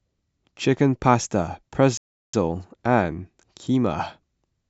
Chicken Pasta Pretzel and Kheema